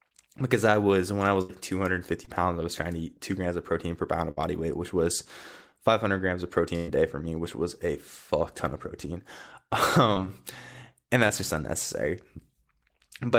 because I was when I was like 250 pounds, I was trying to eat two grams of protein per pound of body weight, which was 500 grams of protein a day for me, which was a fuck ton of protein. Um, and that's just unnecessary. But